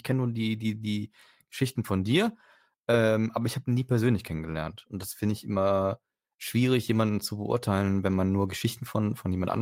kenne nur die, die, die Geschichten von dir, ähm, aber ich habe ihn nie persönlich kennengelernt. Und das finde ich immer schwierig, jemanden zu beurteilen, wenn man nur Geschichten von, von jemand